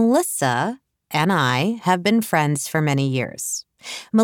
Melissa and I have been friends for many years.